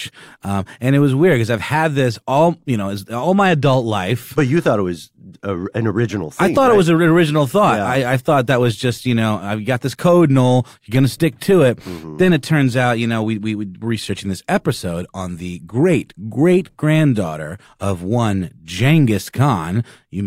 Um, and it was weird because I've had this all you know all my adult life. But you thought it was a, an original. Thing, I thought right? it was an original thought. Yeah. I, I, thought that was just you know I've got this code, Noel. You're gonna stick to it. Mm-hmm. Then it turns out you know we we were researching this episode on the great great granddaughter of one Genghis Khan. You